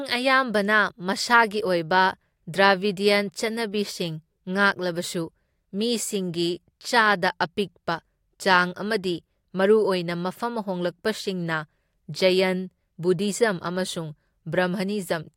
ꯑꯌꯥꯝꯕꯅ ꯃꯁꯥꯒꯤ ꯑꯣꯏꯕ ꯗ꯭ꯔꯥꯕꯤꯗ꯭ꯌꯟ ꯆꯠꯅꯕꯤꯁꯤꯡ ꯉꯥꯛꯂꯕꯁꯨ, ꯃꯤꯁꯤꯡꯒꯤ ꯆꯥꯗ ꯑꯄꯤꯛꯄ ꯆꯥꯡ ꯑꯃꯗꯤ ꯃꯔꯨꯑꯣꯏꯅ ꯃꯐꯝ ꯍꯣꯡꯂꯛꯄꯁꯤꯡꯅ ꯖꯩꯑꯟ, ꯕꯨꯙꯤꯖꯝ ꯑꯃꯁꯨꯡ ꯕ꯭ꯔꯥꯝꯍꯅꯤꯖꯝ